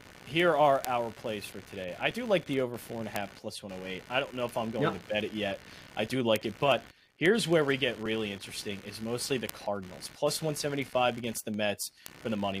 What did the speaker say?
here are our plays for today. I do like the over four and a half plus one hundred oh eight. I don't know if I'm going to bet it yet. I do like it, but here's where we get really interesting: is mostly the Cardinals plus one seventy five against the Mets for the money